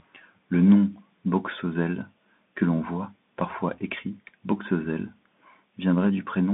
Le nom Bocsozel, que l'on voit parfois écrit Bocsossel, viendrait du prénom